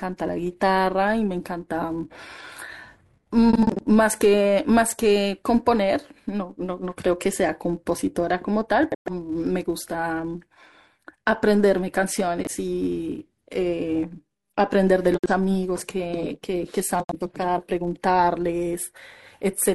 encanta la guitarra y me encanta mm, más que, más que componer, no, no, no creo que sea compositora como tal, pero me gusta mm, aprenderme canciones y eh, aprender de los amigos que, que, que saben tocar, preguntarles, etcétera,